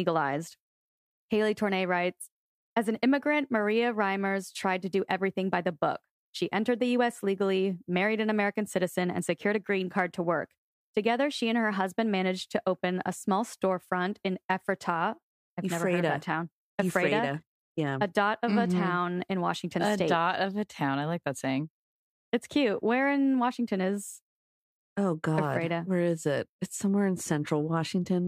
legalized. Haley Tournay writes As an immigrant, Maria Reimers tried to do everything by the book. She entered the US legally, married an American citizen, and secured a green card to work. Together, she and her husband managed to open a small storefront in Ephrata. I've Ephrata. never heard of that town. Ephrata. Ephrata. Yeah. A dot of mm-hmm. a town in Washington a state. A dot of a town. I like that saying. It's cute. Where in Washington is Oh God, Ephrata? where is it? It's somewhere in central Washington.